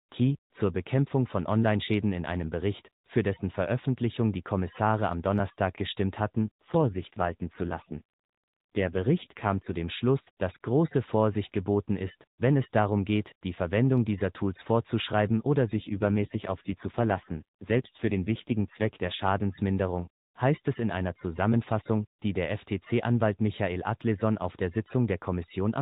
KI, zur Bekämpfung von Online-Schäden in einem Bericht, für dessen Veröffentlichung die Kommissare am Donnerstag gestimmt hatten, Vorsicht walten zu lassen. Der Bericht kam zu dem Schluss, dass große Vorsicht geboten ist, wenn es darum geht, die Verwendung dieser Tools vorzuschreiben oder sich übermäßig auf sie zu verlassen, selbst für den wichtigen Zweck der Schadensminderung, heißt es in einer Zusammenfassung, die der FTC-Anwalt Michael Adleson auf der Sitzung der Kommission am